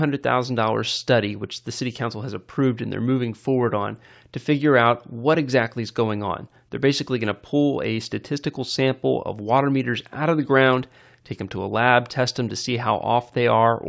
$200,000 study, which the city council has approved and they're moving forward on, to figure out what exactly is going on. They're basically going to pull a statistical sample of water meters out of the ground, take them to a lab, test them to see how off they are